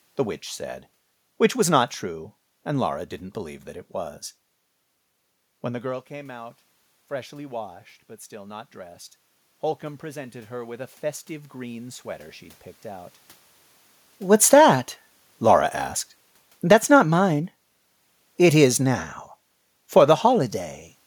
the witch said, which was not true, and Laura didn't believe that it was. When the girl came out, freshly washed but still not dressed, Holcomb presented her with a festive green sweater she'd picked out. What's that? Laura asked. That's not mine. It is now, for the holiday,